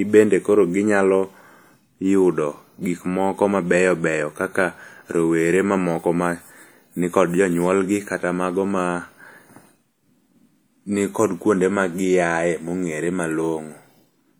gibende ginyalo yudo gik moko mabeyo beyo kaka rowere mamoko manikod jonyuolgi kata mago manikod kama giae mong'ere malong'o